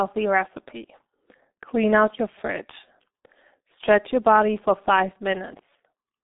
healthy recipe. Clean out your fridge. Stretch your body for five minutes.